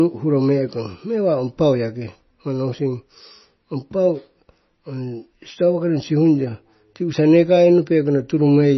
nu' hurome'kong mewa ong pau yaki, ho nohusing ong pau ong stowa koring sihungyo ti u'kisa nekayongnu pekono turumeiyo